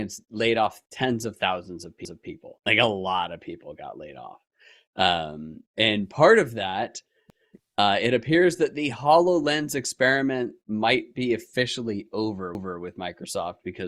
laid off tens of thousands of people. Like a lot of people got laid off, um, and part of that. Uh, it appears that the HoloLens experiment might be officially over with Microsoft because